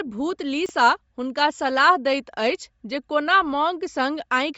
भूत लिसा हुनका सलाह दैत अछि जे कोना मॉन्क सङ्ग आँखि